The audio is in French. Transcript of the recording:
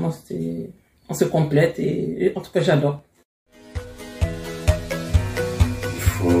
On se complète et, en tout cas, j'adore. Il